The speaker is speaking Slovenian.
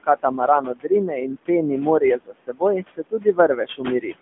katamaran odrine in peni morje za seboj, se tudi vrvež umiri.